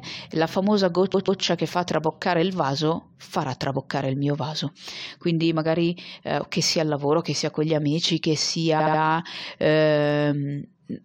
la famosa goccia che fa traboccare il vaso, farà traboccare il mio vaso. Quindi magari eh, che sia al lavoro, che sia con gli amici, che sia... Ehm,